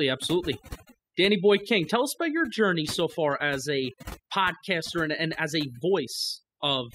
Absolutely. Danny Boy King, tell us about your journey so far as a podcaster and, and as a voice of